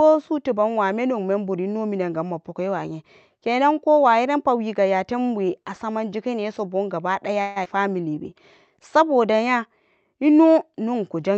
suteba iwa me nyawmenburi inominanga minapogane wage kenan ko wayiran pat wiga yatemwe, asamen jekeneso gaba daga family be saboda nya ino nyaw kujangin